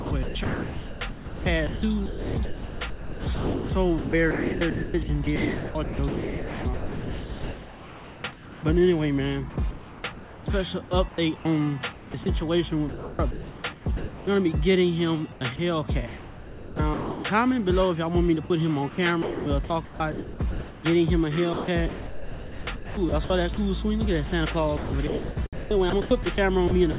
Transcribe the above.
my way to church this past Tuesday. It was so, so very le legendary and there, you know what I mean? But anyway, man, special update on the situation with my brother. We're going to be getting him a Hellcat. Now, comment below if y'all want me to put him on camera and we'll talk about getting him a Hellcat. Ooh, I saw that cool swing. Look at that Santa Claus over there anyway, I'm gonna flip the camera on me in a